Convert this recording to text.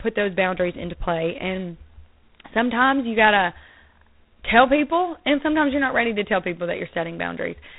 put those boundaries into play. And sometimes you got to tell people, and sometimes you're not ready to tell people that you're setting boundaries.